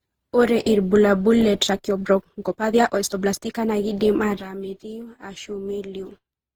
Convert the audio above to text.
Ore bulabul le tracheobronchopathia osteoplastica (TO) na kindim ata metii ashu melio.